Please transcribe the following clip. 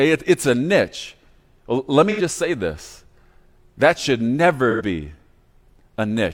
Okay, it, it's a niche. Well, let me just say this that should never be a